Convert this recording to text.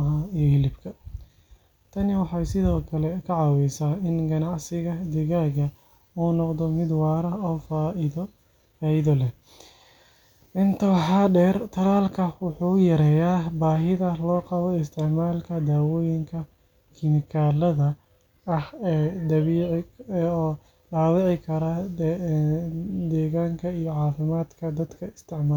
iyo hilibka. Tani waxay sidoo kale ka caawisaa in ganacsiga digaagga uu noqdo mid waara oo faa’iido leh. Intaa waxaa dheer, tallaalka wuxuu yareeyaa baahida loo qabo isticmaalka daawooyinka kiimikada ah ee dhaawici kara deegaanka iyo caafimaadka dadka isticmaala